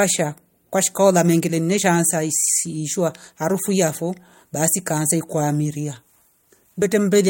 ukasha kwashkola mengele nesha asaisiishwa harufu yafo basi kaanze ikwamiria. Bete mberia